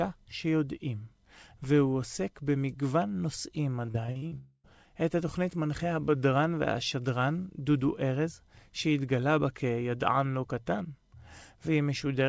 שיודעים, והוא עוסק במגוון נושאים מדעיים. את התוכנית מנחה הבדרן והשדרן דודו ארז, שהתגלה בה כידען לא קטן. והיא משודרת